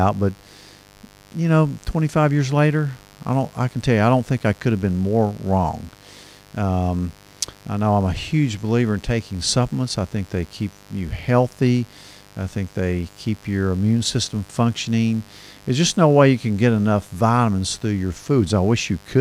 out. But you know, 25 years later, I don't. I can tell you, I don't think I could have been more wrong. Um, I know I'm a huge believer in taking supplements. I think they keep you healthy. I think they keep your immune system functioning. There's just no way you can get enough vitamins through your foods. I wish you